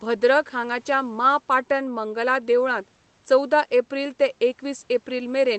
भद्रक हांगाच्या माँ पाटण मंगला देवळांत चवदा एप्रिल ते एकवीस एप्रिल मेरेन